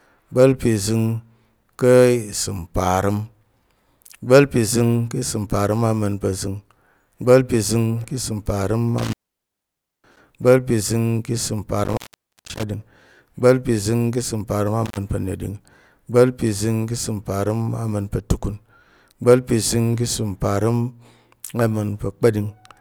igba̱l pi zəng ka̱ isəm parəm, igba̱l pi zəng ki isəm parəm ama̱n pa̱ zəng, igba̱l pi zəng ki isəm parəm igba̱l pi zəng ki isəm parəm shatɗing, igba̱l pi zəng ki isəm parəm ama̱n pa̱ neɗing, igba̱l pi zəng ki isəm parəm ama̱n pa̱ tukun, igba̱l pi zəng ki isəm parəm ama̱n pa̱ kpa̱ɗing,